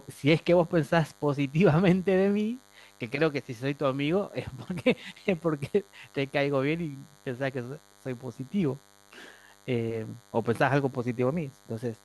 si es que vos pensás positivamente de mí, que creo que si soy tu amigo es porque, es porque te caigo bien y pensás que so- soy positivo, eh, o pensás algo positivo de mí. Entonces,